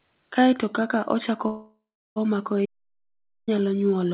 Kae to ka ochako omako onyalo nyuolo,